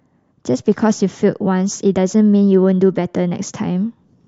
just because you failed once it doesn't mean you won't do better next time